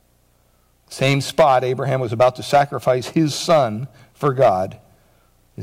Same spot Abraham was about to sacrifice his son for God is